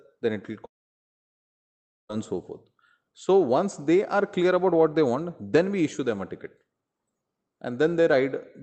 then it will and so forth. So once they are clear about what they want, then we issue them a ticket, and then they ride